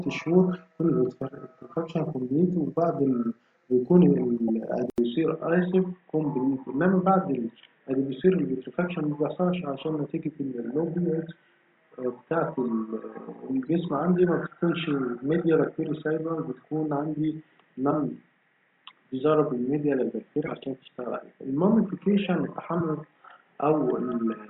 شهور يكون اليوتريفاكشن كومبليت وبعد بيكون الادويسير ايسف كومبليت انما بعد الادويسير اليوتريفاكشن ما بيحصلش عشان نتيجة اللوبيات آه، بتاعت الجسم عندي ما بتكونش ميديا بكتيريا سايبر بتكون عندي نم ديزاربل ميديا للبكتيريا عشان تشتغل عليها الماميفيكيشن التحمل او